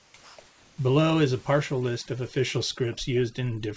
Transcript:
Below is a partial list of official scripts used in different